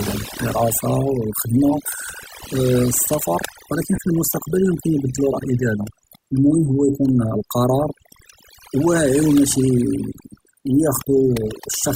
עַלַא אֶלְדְּרָאסָה וְאֶלְחֻ'דְמַה וְאֶסְסַפַּר, וּלָקִין פִּלְמוּסְתַקְבַּל יְמוּכֶּן יְבַדְּלוּ רַאיוֹ דִיַאלְהוּם, אֶל־מֻהִים הוּוּא יְקוּן אֶלְקַרַאר וַאעִי וּמַשִּי יַאחְדוּ אֶל־שַּחְص